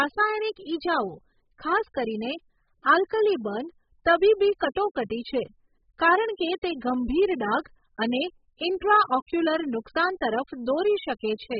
રાસાયણિક ઇજાઓ, ખાસ કરીને આલ્કલી બર્ન, તબીબી કટોકટી છે, કારણ કે તે ગંભીર ડાઘ અને ઇન્ટ્રાઓક્યુલર નુકસાન તરફ દોરી શકે છે.